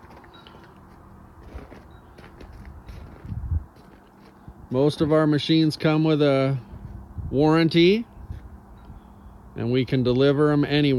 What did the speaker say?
Most of our machines come with a warranty and we can deliver them anywhere